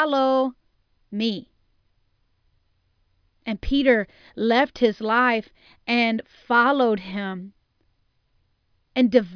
Follow me. And Peter left his life and followed him and